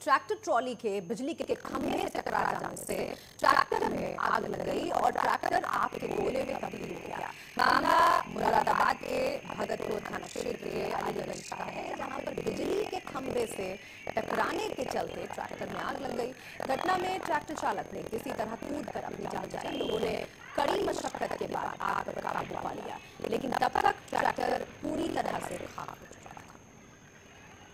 tractor trolley के बिजली के खंभे से टकरा जाने से ट्रैक्टर में आग लग गई और ट्रैक्टर आग के गोले में तब्दील हो गया मामला मुरादाबाद के भगतपुर थाना क्षेत्र के अलीगंज का है जहां पर बिजली के खंभे से टकराने के चलते ट्रैक्टर में आग लग गई घटना में ट्रैक्टर चालक ने किसी तरह कूद कर अपनी जान बचाई लोगों ने कड़ी मशक्कत के बाद आग पर काबू पा लिया लेकिन तब तक ट्रैक्टर पूरी तरह से खाक हो चुका था